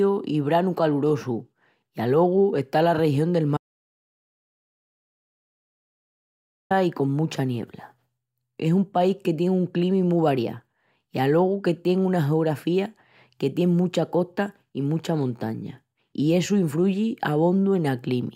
i branu calorosu i alogu está la región del Mari i con mucha niebla. Es un país que tien una climi mu variá i alogu que tien una geografía que tien mucha costa i mucha montaña i essu infruyi abondu ena climi.